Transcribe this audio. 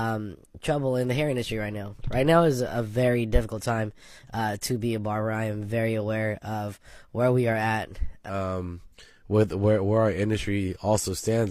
um, trouble in the hair industry right now. Right now is a very difficult time uh, to be a barber. I am very aware of where we are at, um, with where where our industry also stands